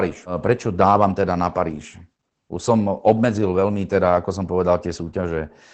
Paríž. Prečo dávam teda na Paríž? Už som obmedzil veľmi teda, ako som povedal, tie súťaže.